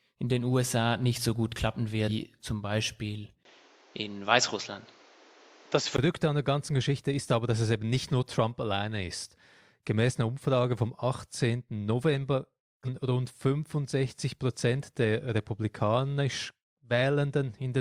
in den USA nicht so gut klappen wird wie zum Beispiel in Weißrussland. Das Verrückte an der ganzen Geschichte ist aber, dass es eben nicht nur Trump alleine ist. Gemäß einer Umfrage vom 18. November rund 65 Prozent der republikanisch Wählenden in den